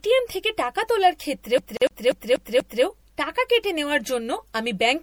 ATM থেকে টাকা তোলার ক্ষেত্রেও টাকা কেটে নেওয়ার জন্য আমি ব্যাঙ্কের